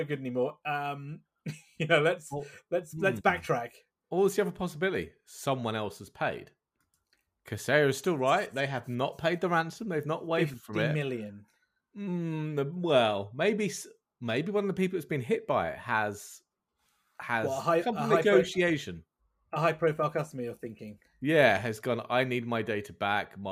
good anymore. Um, you know, let's well, let's let's hmm. backtrack. Or is the other possibility? Someone else has paid. Kaseya is still right. They have not paid the ransom. They've not waived from it. Million. Mm, well, maybe maybe one of the people that's been hit by it has has well, a high, a negotiation. a high profile customer, you're thinking? Yeah, has gone. I need my data back. My